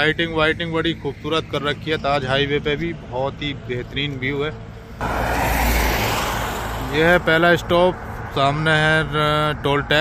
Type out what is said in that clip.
lighting वाइटिंग बड़ी खूबसूरत कर रखी है ताज हाईवे पे भी बहुत ही बेहतरीन व्यू है यह है पहला स्टॉप सामने है टोल